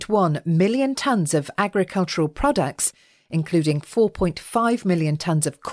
million tonnes of agricultural products, including 4.5 million tonnes of